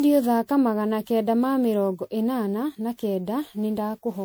thaaka magana kenda ma mĩrongo ĩnana na kenda nĩ ndakũhoya